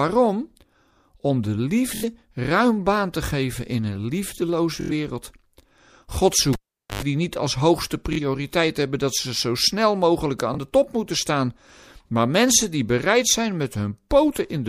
Waarom? Om de liefde ruim baan te geven in een liefdeloze wereld. God zoekt die niet als hoogste prioriteit hebben dat ze zo snel mogelijk aan de top moeten staan, maar mensen die bereid zijn met hun poten in